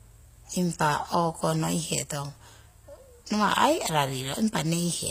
impa o'konoi hetong nawa' aii arariro neihetong.